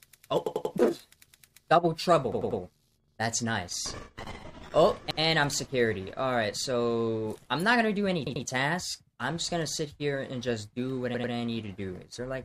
Oh, double trouble. That's nice. Oh, and I'm security. Alright, so I'm not gonna do any tasks. I'm just gonna sit here and just do what I need to do. Is there like